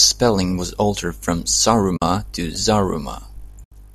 spelling was altered from "Saruma" to "Zaruma".